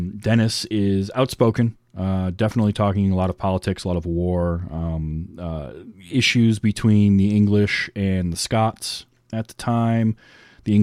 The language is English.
Dennis is outspoken, uh, definitely talking a lot of politics, a lot of war, um, uh, issues between the English and the Scots at the time. The